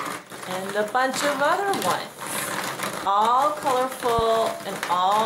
a bunch of other ones. All colorful and all